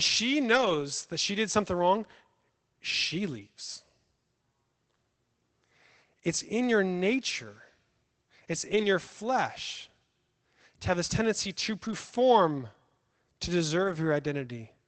she knows that she did something wrong, she leaves. It's in your nature, it's in your flesh to have this tendency to perform to deserve your identity.